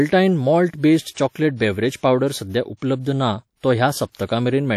Ovaltine malt based chocolate beverage powder सद्या उपलब्ध ना, तो ह्या सप्तका मेरेन